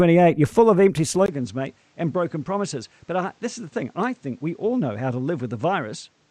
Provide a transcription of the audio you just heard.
28. You're full of empty slogans, mate, and broken promises. But I, this is the thing I think we all know how to live with the virus.